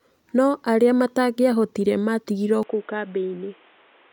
No arĩa matangĩahotire matigirwo kũu kambi-inĩ.